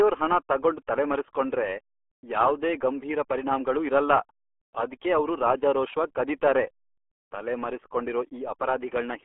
ಹಣ ತಗೊಂಡ್ ತಲೆಮರೆಸ್ಕೊಂಡ್ರೆ ಯಾವ್ದೇ ಗಂಭೀರ ಪರಿಣಾಮ್ಗಳೂ ಇರಲ್ಲ, ಅದ್ಕೇ ಅವ್ರು ರಾಜಾರೋಷ್ವಾಗ್ ಕದೀತಾರೆ. ತಲೆಮರೆಸ್ಕೊಂಡಿರೋ ಈ ಅಪರಾಧಿಗಳ್ನ